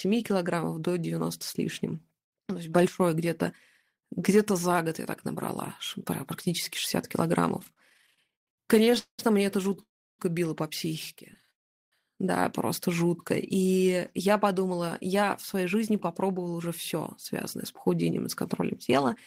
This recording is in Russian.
килограммов до 90 с лишним. То есть большой где-то где-то за год я так набрала, практически 60 килограммов. Конечно, мне это жутко било по психике да, просто жутко. И я подумала, я в своей жизни попробовала уже все, связанное с похудением и с контролем тела.